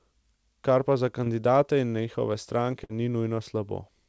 Kar pa za kandidate in njihove stranke ni nujno slabo.